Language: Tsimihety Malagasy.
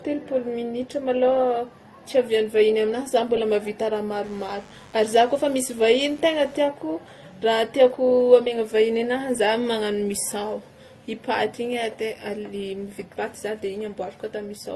telopolo minitra malôha tsy ihavian'ny vahiny aminahy za mbôla mahavita raha maromaro, ary za kaofa misy vahiny tena tiàko raha tiako amiagna vahiny anahy za magnano misao, i paty igny ate- ali- mividy paty za de iny amboariko ata misao